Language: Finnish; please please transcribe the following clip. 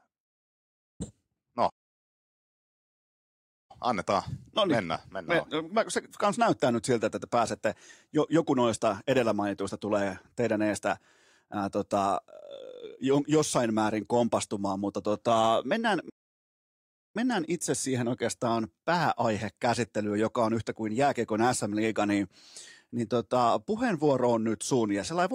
No, annetaan. No niin. Mennään, mennään. Me, no, se kans näyttää nyt siltä, että te pääsette, jo, joku noista edellä mainituista tulee teidän eestä ää, tota, jo, jossain määrin kompastumaan, mutta tota, mennään, mennään itse siihen oikeastaan pääaihekäsittelyyn, joka on yhtä kuin jääkiekon SM-liiga, niin niin tota, puheenvuoro on nyt sun ja sellainen